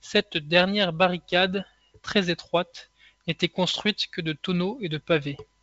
Cette dernière barricade, très étroite, n'était construite que de tonneaux et de pavés.